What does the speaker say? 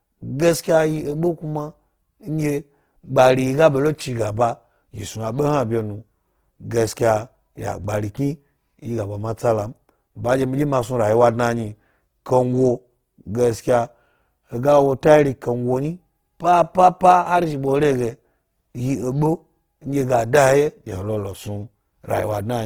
gaskiya yi ebe kuma nɗye gbari yi ga ɓe lo chigaba yi snu aɓe hna bye nu, gaskiya ya gbari bi yi ga bwa matsalan. banɗye mi ɗye ma snu rayiwa dna nyi, kango, gaskiya he ga wo tarihi kango nyi papa pa hari zhi ɓole ge, yi eɓe nɗye ga da he wye he lo snu rayiwa dna